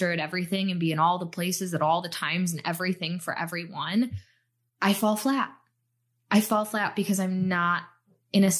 at everything and be in all the places at all the times and everything for everyone, I fall flat. I fall flat because I'm not in a